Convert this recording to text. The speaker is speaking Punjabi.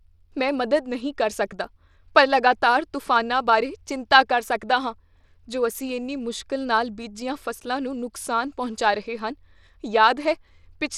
ਮੈਂ ਮਦਦ ਨਹੀਂ ਕਰ ਸਕਦਾ ਪਰ ਲਗਾਤਾਰ ਤੂਫਾਨਾਂ ਬਾਰੇ ਚਿੰਤਾ ਕਰ ਸਕਦਾ ਹਾਂ ਜੋ ਅਸੀਂ ਇੰਨੀ ਮੁਸ਼ਕਿਲ ਨਾਲ ਬੀਜੀਆਂ ਫ਼ਸਲਾਂ ਨੂੰ ਨੁਕਸਾਨ ਪਹੁੰਚਾ ਰਹੇ ਹਨ। ਯਾਦ ਹੈ ਪਿਛਲੀ